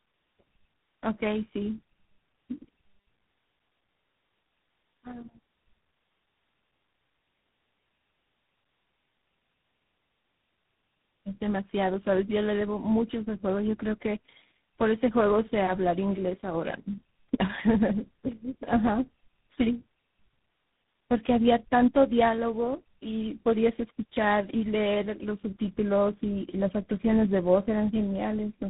Ok, sí. Ah, Es demasiado, ¿sabes? Yo le debo mucho ese juego. Yo creo que por ese juego sé hablar inglés ahora. ¿no? Ajá, sí, porque había tanto diálogo y podías escuchar y leer los subtítulos y las actuaciones de voz eran geniales. No